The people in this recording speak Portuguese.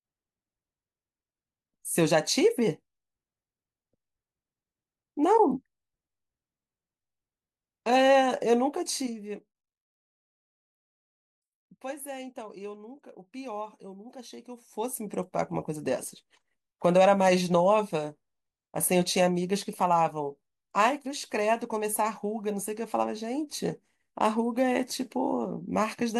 se eu já tive? Não, é, eu nunca tive. Pois é, então, eu nunca, o pior, eu nunca achei que eu fosse me preocupar com uma coisa dessas. Quando eu era mais nova, Assim, eu tinha amigas que falavam, ai, cruz credo, começar a ruga, não sei o que. Eu falava, gente, a ruga é tipo marcas da